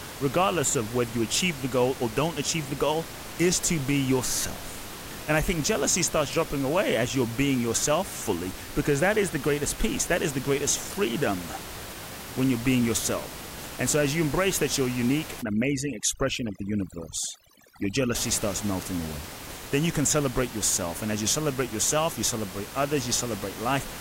regardless of whether you achieve the goal or don't achieve the goal, is to be yourself. And I think jealousy starts dropping away as you're being yourself fully, because that is the greatest peace. That is the greatest freedom when you're being yourself. And so, as you embrace that you're unique and amazing expression of the universe, your jealousy starts melting away. Then you can celebrate yourself. And as you celebrate yourself, you celebrate others, you celebrate life.